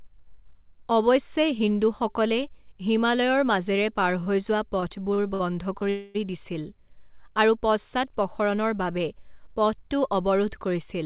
অৱশ্যে, হিন্দুসকলে হিমালয়ৰ মাজেৰে পাৰ হৈ যোৱা পথবোৰ বন্ধ কৰি দিছিল আৰু পশ্চাদপসৰণৰ বাবে পথটো অৱৰোধ কৰিছিল।